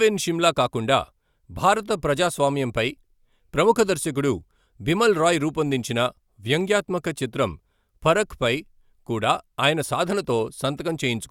In Simla కాకుండా, భారత ప్రజాస్వామ్యంపై ప్రముఖ దర్శకుడు బిమల్ రాయ్ రూపొందించిన వ్యంగ్యాత్మక చిత్రం పరఖ్ పై కూడా ఆయన సాధనతో సంతకం చేయించుకున్నారు.